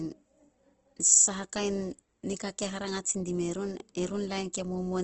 saha kain nika ke harangat sin dime run, erun lain ke numuo